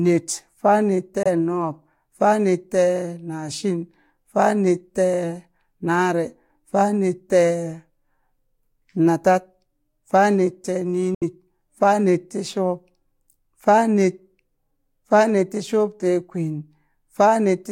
fanedteenub, fanedteenashin, fanedteenare, fanedteenatad, fanedteeninit, fanedtishub, faned fanedtishubteekwin,